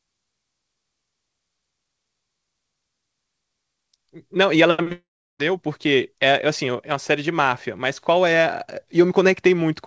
Não, e ela me porque é assim, é uma série de máfia, mas qual é a- E eu me conectei muito com